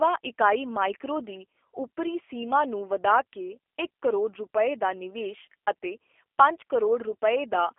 ਇਕਾਈ ਮਾਈਕ੍ਰੋ ਦੀ ਉੱਪਰੀ ਸੀਮਾ ਨੂੰ ਵਧਾ ਕੇ ਇੱਕ ਕਰੋੜ ਰੁਪਏ ਦਾ ਨਿਵੇਸ਼ ਅਤੇ ਪੰਜ ਕਰੋੜ ਰੁਪਏ ਦਾ